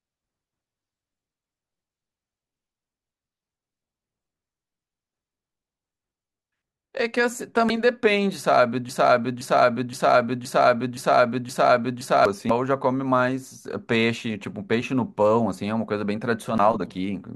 É que assim, também depende, sabe, de assim, já come mais eh, peixe, tipo um peixe no pão, assim, é uma coisa bem tradicional Hum, daqui. Em